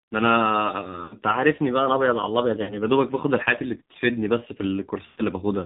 ده أنا أنت عارفني بقى أنا أبيض على الأبيض يا دوبك باخد الحاجات اللي تفيدني بس في الكورسات اللي باخدها